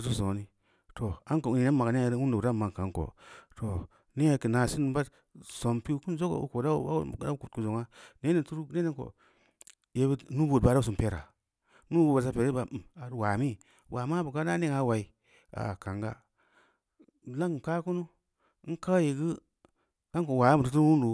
teu sooni, too amko neeno n ma’ nee reu ulunda buran ma’n kani ko, too nea keu naa sinneu pad som n pila kin zoga oo ko dau kud keu zongna, nee ningn tunu, nee ningn ko yebbid nuu-bood bo’ nuu sin pera, nuu-bood basa pereu yere da ban nu’ areu ulaa miyi? Waa maabu ga naa nea ulaayi, aa kanga, langn kaa kunu, n kaayi geu amko waa ambu teu wundu